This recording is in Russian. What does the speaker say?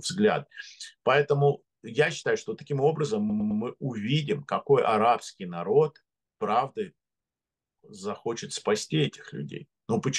взгляд. Поэтому я считаю, что таким образом мы увидим, какой арабский народ, правды захочет спасти этих людей. Ну